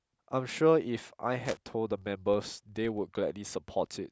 I'm sure if I had told the members they would gladly support